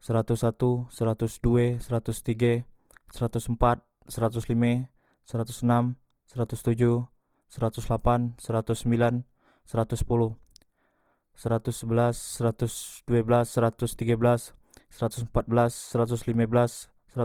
seratos satu seratos due seratos tige seratos pat seratos lime seratos nam seratos tojo seratos lapan seratos sembilan seratos sepolo seratos sebelas seratos due belas seratos tige belas seratos empat belas seratos lime belas seratos